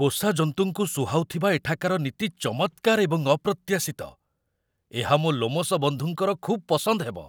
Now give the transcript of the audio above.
ପୋଷାଜନ୍ତୁଙ୍କୁ ସୁହାଉଥିବା ଏଠାକାର ନୀତି ଚମତ୍କାର ଏବଂ ଅପ୍ରତ୍ୟାଶିତ ଏହା ମୋ ଲୋମଶ ବନ୍ଧୁଙ୍କର ଖୁବ୍ ପସନ୍ଦ ହେବ!